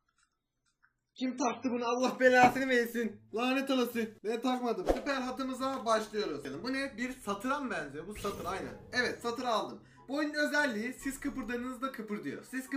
Kim taktı bunu Allah belasını versin. Lanet olası. Ben takmadım. Süper hatımıza başlıyoruz. Bu ne? Bir satıra mı benziyor? Bu satır aynen. Evet satır aldım. Bu oyunun özelliği siz kıpırdadığınızda kıpırdıyor. Siz